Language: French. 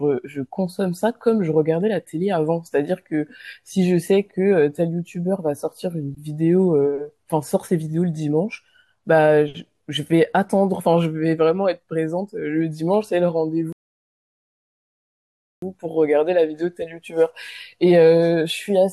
re- je consomme ça comme je regardais la télé avant. C'est-à-dire que si je sais que euh, tel YouTuber va sortir une vidéo, euh, enfin sort ses vidéos le dimanche, bah je, je vais attendre, enfin je vais vraiment être présente euh, le dimanche, c'est le rendez-vous pour regarder la vidéo de tel YouTuber. Et euh, je suis